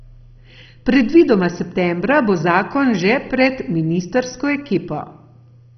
Predvidoma septembra bo zakon že pred ministrsko ekipo.